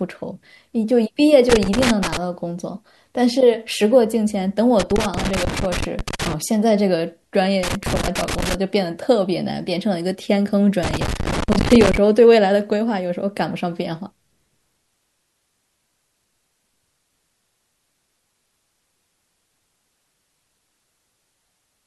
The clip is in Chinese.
愁，你就一毕业就一定能拿到工作。但是时过境迁，等我读完了这个硕士，哦，现在这个专业出来找工作就变得特别难，变成了一个天坑专业。我觉得有时候对未来的规划，有时候赶不上变化。